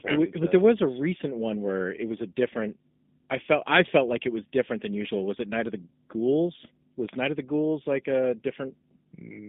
But to... There was a recent one where it was a different. I felt I felt like it was different than usual. Was it Night of the Ghouls? Was Night of the Ghouls like a different?